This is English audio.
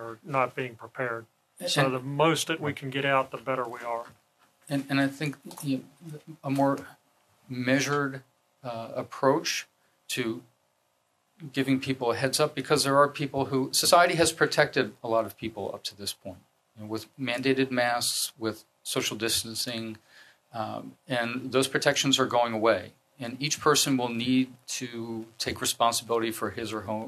or not being prepared. So and, the most that we can get out, the better we are. And, and I think you know, a more measured uh, approach to giving people a heads up because there are people who society has protected a lot of people up to this point you know, with mandated masks, with social distancing, um, and those protections are going away. And each person will need to take responsibility for his or